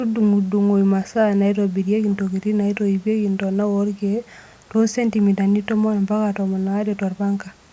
Tudung'udung'o imasaa naitobirieki ntokitin naitoipieki ntonaa orkiek too sentimitani tomon mpaka tomon aare torpanga.